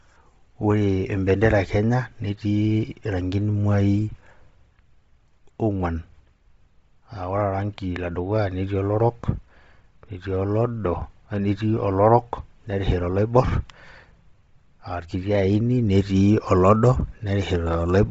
Ore embendera e Kenya netii irang'in imuain ong'uan, aa ore orang'i le dukuya netii olorok, netii olodo, a netii olorok nerishita oloibor aa orkiti aini, netii olodo nerishita oloibor,